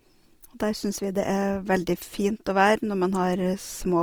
Og der syns vi det er veldig fint å være når man har små